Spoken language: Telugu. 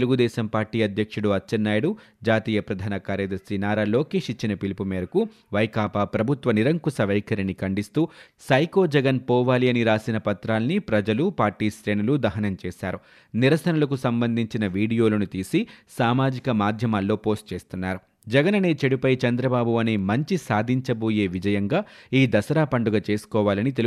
తెలుగుదేశం పార్టీ అధ్యక్షుడు అచ్చెన్నాయుడు జాతీయ ప్రధాన కార్యదర్శి నారా లోకేష్ ఇచ్చిన పిలుపు మేరకు వైకాపా ప్రభుత్వ నిరంకుశ వైఖరిని ఖండిస్తూ సైకో జగన్ పోవాలి అని రాసిన పత్రాల్ని ప్రజలు పార్టీ శ్రేణులు దహనం నిమజ్జనం చేశారు నిరసనలకు సంబంధించిన వీడియోలను తీసి సామాజిక మాధ్యమాల్లో పోస్ట్ చేస్తున్నారు జగన్ అనే చెడుపై చంద్రబాబు అనే మంచి సాధించబోయే విజయంగా ఈ దసరా పండుగ చేసుకోవాలని